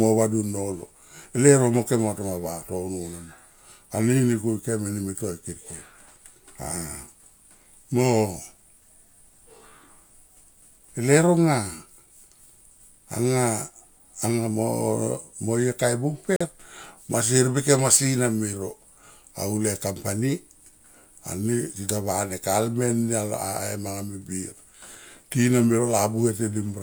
mo vadun nolo leuro mo kem anga tonga vatono na ma anini ku ikem me ni me toi kirkir a mo e leuro nga, anga mo ye ka e bung per masi herbi kem asi na me ro au le company ani tita ne va kalme ni a e manga me bir. Tina me ro labuhe tenimran